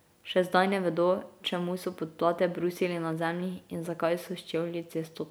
Še zdaj ne vejo, čemu so podplate brusili na zemlji in zakaj so s čevlji cesto